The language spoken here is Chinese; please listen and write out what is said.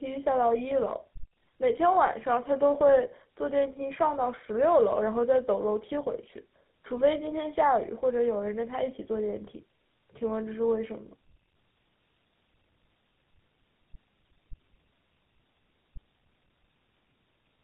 梯下到一楼，每天晚上他都会坐电梯上到十六楼，然后再走楼梯回去，除非今天下雨或者有人跟他一起坐电梯。请问这是为什么？